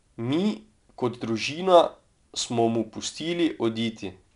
Mi, kot družina, smo mu pustili oditi.